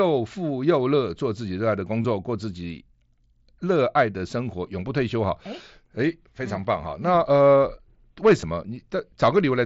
又富又乐，做自己热爱的工作，过自己热爱的生活，永不退休哈！哎，非常棒哈！那呃，为什么你的找个理由来